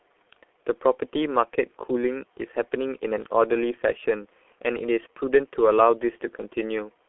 the property market cooling is happening in an orderly fashion and IT is prudent to allow this to continue